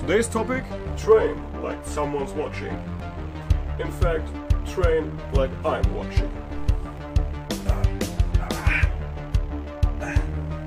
Today's topic train like someone's watching. In fact, train like I'm watching.